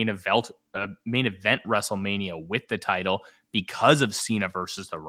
event uh, main event WrestleMania with the title because of Cena versus The